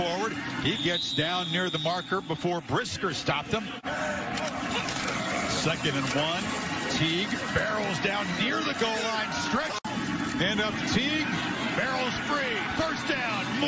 forward. He gets down near the marker before Brisker stopped him. Second and one. Teague barrels down near the goal line. Stretch. And up Teague. Barrels free. First down.